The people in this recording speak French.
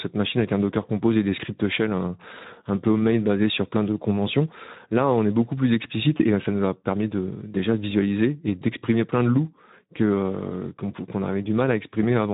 cette machine avec un Docker Compose et des scripts shell un, peu homemade basés sur plein de conventions, là on est beaucoup plus explicite et ça nous a permis de déjà de visualiser et d'exprimer plein de loups que euh, qu'on avait du mal à exprimer avant